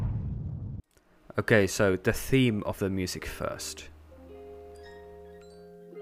Okay, so the theme of the music first.